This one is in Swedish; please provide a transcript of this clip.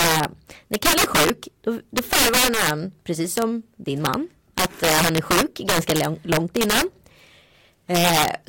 Eh, när Kalle är sjuk, då, då förvarnar han, precis som din man, att eh, han är sjuk ganska lång, långt innan. Eh,